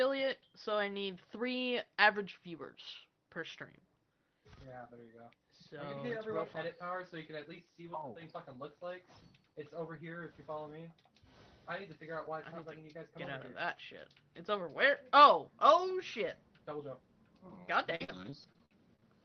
affiliate, so I need three average viewers per stream. Yeah, there you go. So I'm gonna give everyone edit power so you can at least see what oh. the thing fucking looks like. It's over here if you follow me. I need to figure out why it's not letting you guys come Get out here. of that shit. It's over where? Oh! Oh shit! Double jump. God damn. Nice.